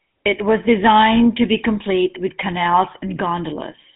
It was designed to be complete with canals and gondolas.